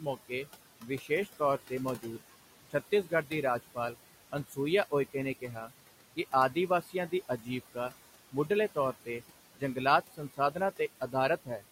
ਮੌਕੇ ਵਿਸ਼ੇਸ਼ ਤੌਰ ਤੇ ਮੌਜੂਦ ਛੱਤੀਸਗੜ੍ਹ ਦੀ ਰਾਜਪਾਲ ਅਨਸੁਈਯਾ ਉਇਕੇ ਨੇ ਕਿਹਾ ਕਿ ਆਦਿਵਾਸੀਆਂ ਦੀ ਆਜੀਵਕਾ ਮੁੱਢਲੇ ਤੌਰ ਤੇ ਜੰਗਲਾਤ ਸੰਸਾਧਨਾਂ ਤੇ ਅਧਾਰਤ ਹੈ।